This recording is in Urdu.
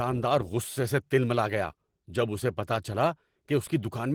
دکاندار غصے سے تلملا گیا جب اسے پتہ چلا کہ اس کی دکان